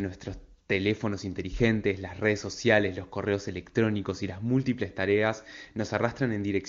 nuestros teléfonos inteligentes, las redes sociales, los correos electrónicos y las múltiples tareas nos arrastran en direcciones